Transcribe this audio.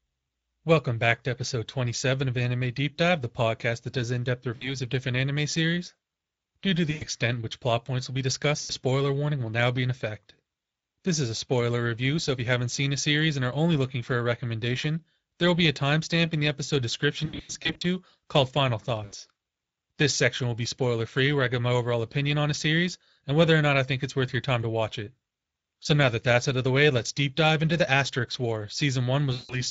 Welcome back to episode 27 of Anime Deep Dive, the podcast that does in depth reviews of different anime series. Due to the extent which plot points will be discussed, spoiler warning will now be in effect. This is a spoiler review, so if you haven't seen a series and are only looking for a recommendation, there will be a timestamp in the episode description you can skip to called Final Thoughts. This section will be spoiler free, where I give my overall opinion on a series and whether or not I think it's worth your time to watch it. So now that that's out of the way, let's deep dive into the Asterisk War. Season 1 was released